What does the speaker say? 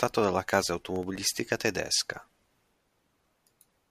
dalla casa automobilistica tedesca.